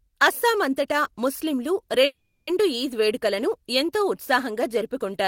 అస్సాం అంతటా ముస్లింలు రెండు ఈద్ వేడుకలను ఎంతో ఉత్సాహంగా జరుపుకుంటారు.